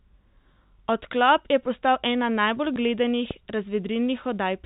Odklop je postal ena najbolj gledanih razvedrilnih oddaj